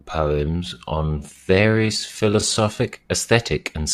poems on various philosophic, aesthetic and